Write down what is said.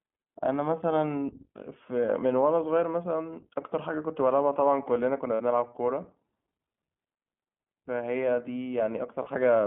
انا مثلا في من وانا صغير مثلا اكتر حاجة كنت بلعبها طبعا كلنا كنا بنلعب كورة فهي دي يعني اكتر حاجة